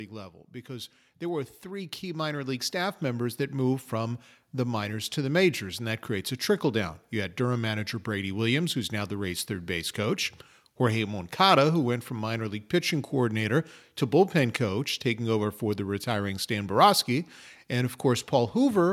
league level because there were three key minor league staff members that moved from the minors to the majors, and that creates a trickle down. You had Durham manager Brady Williams, who's now the Rays' third base coach, Jorge Moncada, who went from minor league pitching coordinator to bullpen coach, taking over for the retiring Stan Boroski, and of course Paul Hoover,